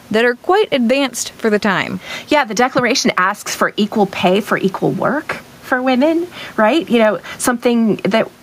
that are quite advanced for the time. Yeah, the Declaration asks for equal pay for equal work for women, right? You know, something that